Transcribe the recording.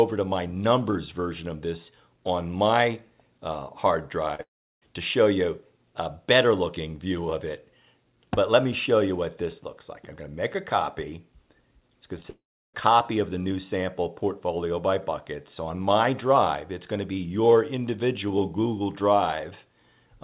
over to my numbers version of this on my uh, hard drive to show you a better looking view of it. But let me show you what this looks like. I'm going to make a copy. It's going to copy of the new sample portfolio by bucket. So on my drive, it's going to be your individual Google Drive.